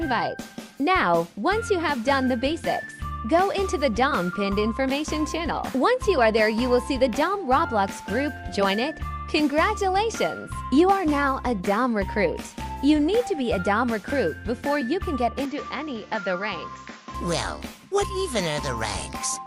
invite. Now, once you have done the basics, go into the DOM pinned information channel. Once you are there, you will see the DOM Roblox group. Join it. Congratulations! You are now a DOM recruit. You need to be a DOM recruit before you can get into any of the ranks. Well, what even are the ranks?